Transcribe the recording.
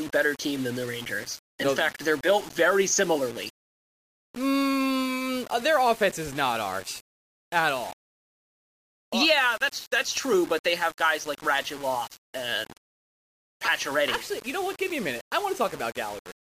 better team than the Rangers. In no, fact, they're built very similarly. Mm, uh, their offense is not ours at all. Uh, yeah, that's that's true, but they have guys like Radulov and Pacioretty. Actually, you know what? Give me a minute. I want to talk about Gallagher